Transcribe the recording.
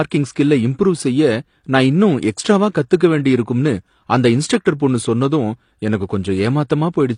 Parking ஸ்கில்லை improve செய்ய நான் இன்னும் எக்ஸ்ட்ராவா கத்துக்க வேண்டியிருக்கும்னு அந்த இன்ஸ்ட்ரக்டர் பொண்ணு சொன்னதும் எனக்கு கொஞ்சம் ஏமாத்தமா போயிடுச்சி.